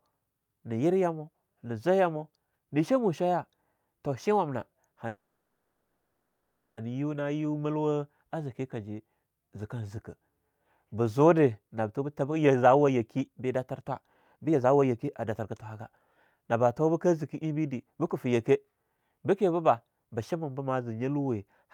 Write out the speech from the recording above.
na yerah yamo, na zwayamo, na shamo shwaya, toh sheinwamnah hanah yu na yumilwa a zekiya kaje, zekan zikah. Ba zu de nab toh be tabo ya zawa yake be datir thwa, be yazawa yake a datirgah thawgwh na ba tuwa be kah zike einbe de bike fiyake, bekebu bah? Bah shimam be ma zee nyilwe